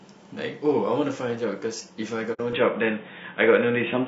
like oh I want to find a job because if I got no job then I got no this